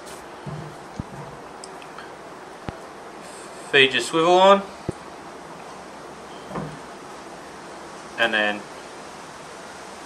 Feed your swivel on and then